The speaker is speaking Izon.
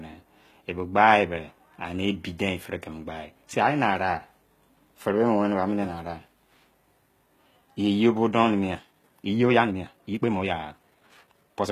I bo gba e be, ani ebi deiin firi ki emo gbaa yi. Se, a i na righa? Firi be i mo wenii be a i narigha? Ye eyeobodon nimi yan? Yeleyi oya nimi yan? Eyi kpo i mo oyagha.